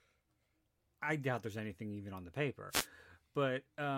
I doubt there's anything even on the paper. But